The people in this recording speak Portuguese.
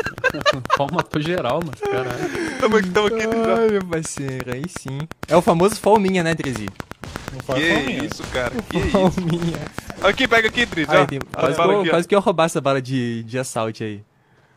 Palma matou geral, mano. Caralho. Tamo aqui, tamo aqui. Ai, meu parceiro, aí sim. É o famoso Falminha, né, Drizzy? que isso, cara. Que isso. Aqui, pega aqui, Driz. Aí, quase, que eu, quase que eu roubar essa bala de, de assalto aí